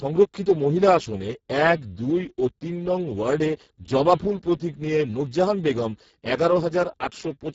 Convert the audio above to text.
সংরক্ষিত মহিলা আসনে এক, দুই ও তিন নং ওয়ার্ডে জবা ফুল প্রতীক নিয়ে নুরজাহান বেগম এগারো হাজার আটশো